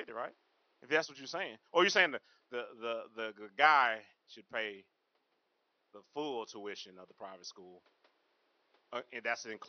50, right? If that's what you're saying. Or you're saying the, the, the, the, guy should pay the full tuition of the private school. Uh, and that's